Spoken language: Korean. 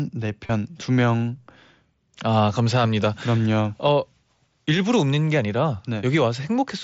내편두 네 명. 아 감사합니다. 그럼요. 어 일부러 웃는 게 아니라 네. 여기 와서 행복해서